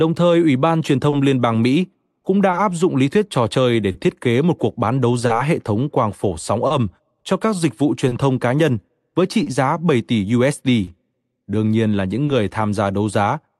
Đồng thời, Ủy ban Truyền thông Liên bang Mỹ cũng đã áp dụng lý thuyết trò chơi để thiết kế một cuộc bán đấu giá hệ thống quang phổ sóng âm cho các dịch vụ truyền thông cá nhân với trị giá 7 tỷ USD. Đương nhiên là những người tham gia đấu giá